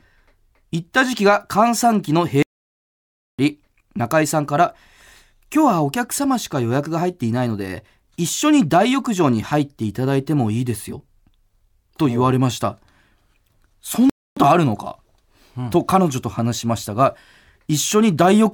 行った時期が閑散期の平り中井さんから「今日はお客様しか予約が入っていないので一緒に大浴場に入っていただいてもいいですよ」と言われました「そんとあるのか?」と彼女と話しましたが一緒に大浴